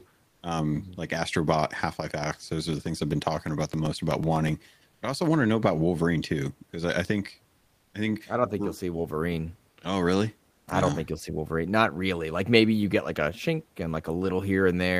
um, mm-hmm. like Astrobot, Half Life Alyx. Those are the things I've been talking about the most about wanting. But I also want to know about Wolverine too, because I, I, think, I think I don't think you'll see Wolverine. Oh, really? I don't think you'll see Wolverine. Not really. Like maybe you get like a shink and like a little here and there,